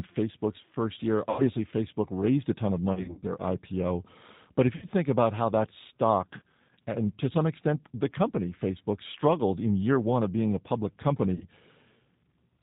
Facebook's first year. Obviously, Facebook raised a ton of money with their IPO. But if think about how that stock, and to some extent the company, Facebook, struggled in year one of being a public company,